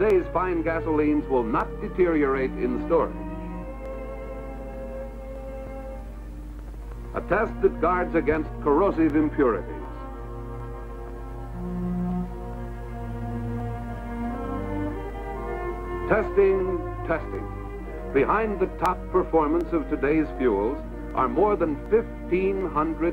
today's fine gasolines will not deteriorate in storage. A test that guards against corrosive impurities. Testing, testing. Behind the top performance of today's fuels are more than 1,500